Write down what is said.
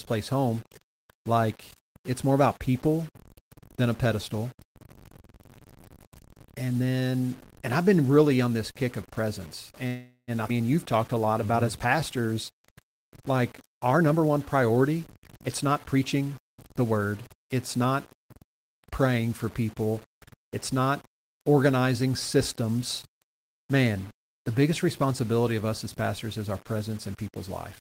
place home, like it's more about people than a pedestal. And then, and I've been really on this kick of presence. And I me and you've talked a lot about mm-hmm. as pastors, like our number one priority, it's not preaching the word, it's not praying for people. It's not organizing systems. Man, the biggest responsibility of us as pastors is our presence in people's life.